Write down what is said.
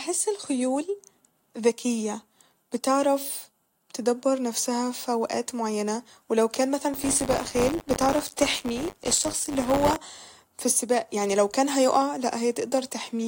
بحس الخيول ذكية بتعرف تدبر نفسها ف اوقات معينة ولو كان مثلا ف سباق خيل بتعرف تحمي الشخص الل هو ف السباق يعني لو كان هيقع لا هي تقدر تحميه